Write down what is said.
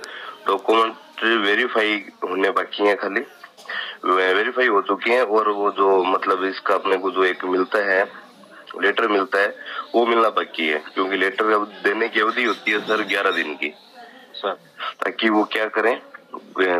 document verify होने बाकी हैं खाली वेरीफाई हो चुकी हैं और वो जो मतलब इसका अपने को जो एक मिलता है लेटर मिलता है वो मिलना बाकी है क्योंकि लेटर देने की अवधि होती है सर ग्यारह दिन की सर ताकि वो क्या करें